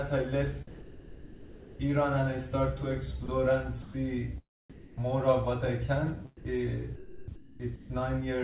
that I left Iran and I start to explore and see more of what I can, it, eh, it's nine